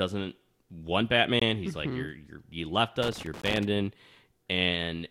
doesn't one Batman. He's mm-hmm. like, you're, you're, you left us, you're abandoned. And